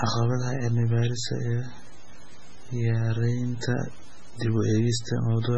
Caqabadaha cilmi baarista iyo yaraynta, dib u eegista mawduuca